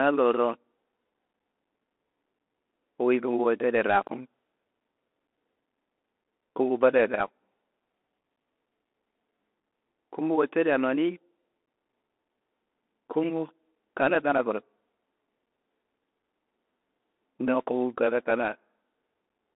lorro wuyi kumbu hottela rakunu, kumbu fadaya kiraku, kumbu hottelya noniyi, kumbu kada kada kuro, ndoku kada kina.